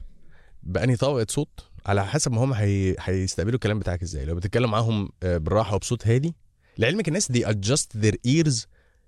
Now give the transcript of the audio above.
بانهي طبقه صوت على حسب ما هم هي... هيستقبلوا الكلام بتاعك ازاي لو بتتكلم معاهم آه، بالراحه وبصوت هادي لعلمك الناس دي ادجست ذير ايرز